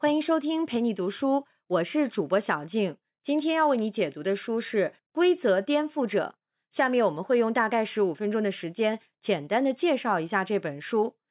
欢迎收听陪你读书，我是主播小静。今天要为你解读的书是《规则颠覆者》，下面我们会用大概十五分钟的时间，简单的介绍一下这本书。